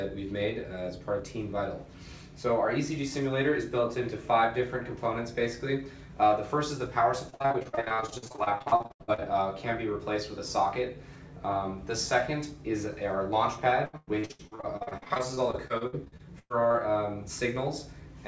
that we've made uh, as part of Team Vital. So our ECG simulator is built into five different components, basically. Uh, the first is the power supply, which right now is just a laptop, but uh, can be replaced with a socket. Um, the second is our launch pad, which uh, houses all the code for our um, signals,